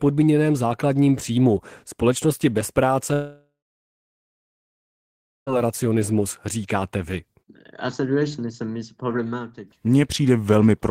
nepodmíněném základním příjmu, společnosti bez práce akceleracionismus říkáte vy? Mně přijde velmi